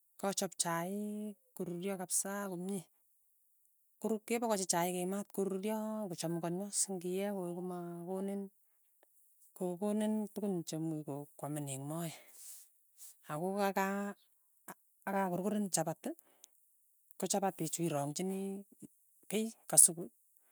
kachop chaik koruryo kapsa komie, koru kepakakchi chaik eng' maat koruryoo akoi kochamukonio sing'iee koi komakonin ko konin tukun chemuuch kwamin eng' moee, ako ka ka akakurkuren chapati, kochapati ichu irongchini kei, kasuku